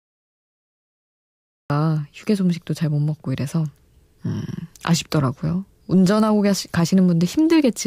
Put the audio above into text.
가니까 휴게소 음식도 잘 못 먹고 이래서 음, 아쉽더라고요. 운전하고 가시는 분들 힘들겠지만